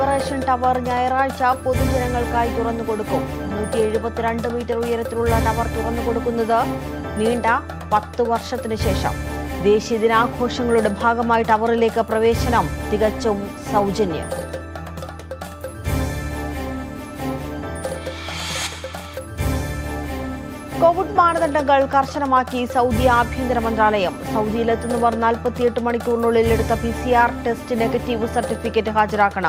liberation tower ഞായറാഴ്ച പൊതുജനങ്ങൾക്കായി തുറന്നു കൊടുക്കും നൂറ്റി എഴുപത്തിരണ്ട് മീറ്റർ ഉയരത്തിലുള്ള ടവർ തുറന്നു കൊടുക്കുന്നത് നീണ്ട പത്ത് വർഷത്തിനു ശേഷം ദേശീയ ദിനാഘോഷങ്ങളുടെ ഭാഗമായി ടവറിലേക്ക് പ്രവേശനം തികച്ചും സൗജന്യം കോവിഡ് മാനദണ്ഡങ്ങൾ കർശനമാക്കി സൗദി ആഭ്യന്തര മന്ത്രാലയം സൗദിയിലെത്തുന്നവർ നാൽപ്പത്തിയെട്ട് മണിക്കൂറിനുള്ളിൽ എടുത്ത P C R test negative certificate ഹാജരാക്കണം